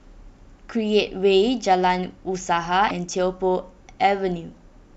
Create Way Jalan Usaha and Tiong Poh Avenue